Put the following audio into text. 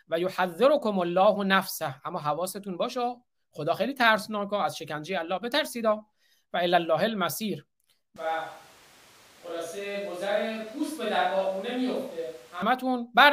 و یحذرکم الله نفسه اما حواستون باشه خدا خیلی ترسناک از شکنجه الله بترسیدا و الله المسیر و خلاصه گذر پوست به دباخونه میفته همتون